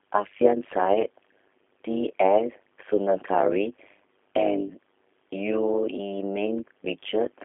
Alfian Sa'at T S Sinnathuray and EU Yee Ming Richard